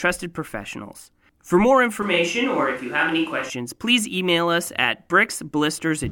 trusted professionals. For more information or if you have any questions, please email us at bricksblisters at